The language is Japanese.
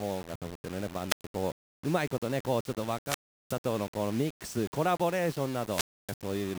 方が誘ってるねバンとこううまいことねこうちょっと若とのこのミックスコラボレーションなそういう